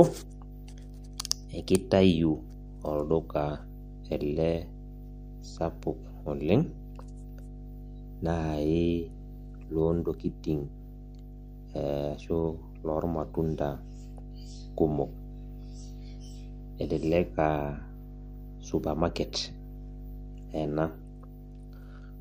ekitayu olduka ele sapuk oleng, nai lontokiting ashu lormatunda kumok. Elelek ah supermarket ena.